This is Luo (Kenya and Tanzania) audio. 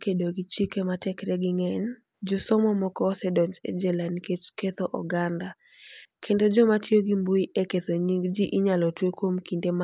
kedo gi chike ma tekregi ng'eny; josomo moko osedonj e jela nikech "ketho" oganda, kendo joma tiyo gi mbui e ketho nying ji inyalo twe kuom kinde